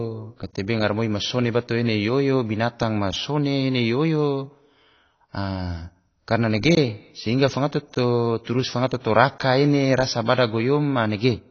gatebe garamoi ma sone bato ene oyo, binatang ma sone ene yo oyo, a karna nege sehingga fangato to turus fangato to raka ene, rasa bada goyom, a nege,